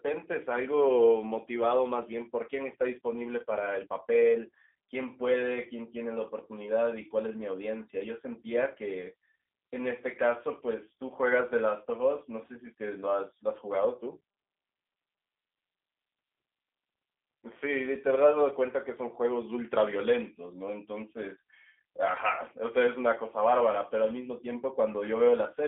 repente es algo motivado más bien por quién está disponible para el papel, quién puede, quién tiene la oportunidad y cuál es mi audiencia. Yo sentía que En este caso, pues tú juegas The Last of Us, no sé si es que lo has, lo has jugado tú. Sí, y te habrás dado cuenta que son juegos ultraviolentos, ¿no? Entonces, ajá, o sea, es una cosa bárbara, pero al mismo tiempo cuando yo veo la serie